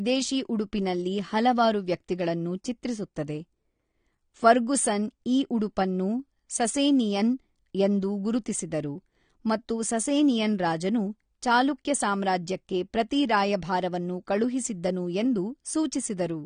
ವಿದೇಶಿ ಉಡುಪಿನಲ್ಲಿ ಹಲವಾರು ವ್ಯಕ್ತಿಗಳನ್ನು ಚಿತ್ರಿಸುತ್ತದೆ: ಫರ್ಗುಸನ್ ಈ ಉಡುಪನ್ನು ಸಸೇನಿಯನ್ ಎಂದು ಗುರುತಿಸಿದರು ಮತ್ತು ಸಸೇನಿಯನ್ ರಾಜನು ಚಾಲುಕ್ಯ ಸಾಮ್ರಾಜ್ಯಕ್ಕೆ ಪ್ರತಿ ರಾಯಭಾರವನ್ನು ಕಳುಹಿಸಿದ್ದನು ಎಂದು ಸೂಚಿಸಿದರು.